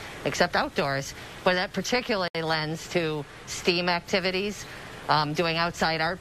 except outdoors, but that particularly lends to STEAM activities, um, doing outside art